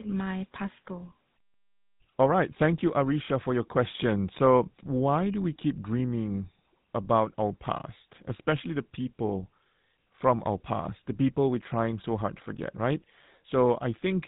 my past go. All right. Thank you, Arisha, for your question. So, why do we keep dreaming about our past, especially the people from our past, the people we're trying so hard to forget, right? So, I think